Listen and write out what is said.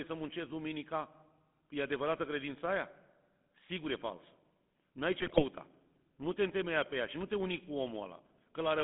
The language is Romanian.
să muncesc duminica, e adevărată credința aia? Sigur e falsă. N-ai ce căuta. Nu te întemeia pe ea și nu te uni cu omul ăla, că are